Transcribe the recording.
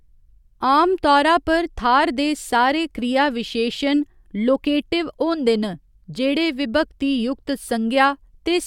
आमतौरा पर थाह्‌‌‌र दे सारे क्रियाविशेशन 'लोकेटिव' होंदे न, जेह्‌‌ड़े विभक्ती युक्त संज्ञा ते